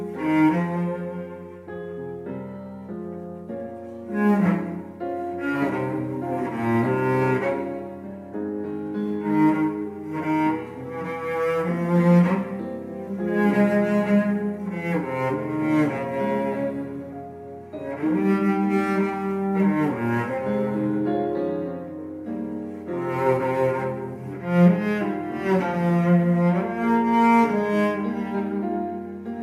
Música